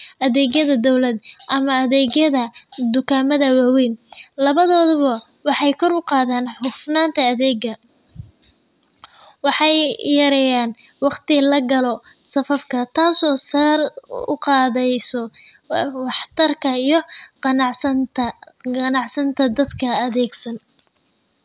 adeegyada dowladda, ama adeegyada dukaamada waaweyn. Labaduba waxay kor u qaadaan hufnaanta adeegga, waxayna yareeyaan waqtiga la galo safafka, taasoo sare u qaadaysa waxtarka iyo qanacsanaanta dadka adeegsada.